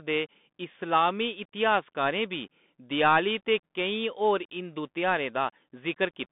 दे इस्लामी इतिहासकारें बी देआली ते केईं होर हिंदू तेहारें दा जिकर